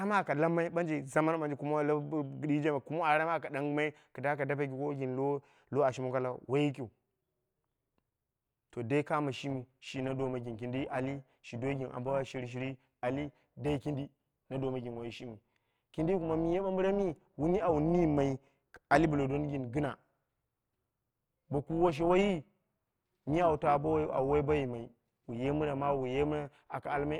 mi aka lammai ɓanje zaman ɓanje kidije, kumo ara mi aka dingimai kida ka dape lo ashi mongo woi yikiu. Dai kamo shimi, shi nma doma gin kindi ali, shi do gin ambo shiri shiri, ali dai kindi na doma gin wayi shimi. Kindi kuma miya ɓambireni au nimma ali bla doni gin gɨna. Boku washe woyi, miya au ta, wai bo yimai wu ye mira mawu, wu ye mi, aka alm ai